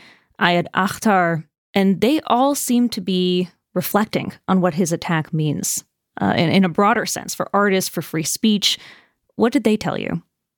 Ayad Akhtar, and they all seem to be reflecting on what his attack means uh, in, in a broader sense for artists, for free speech. What did they tell you?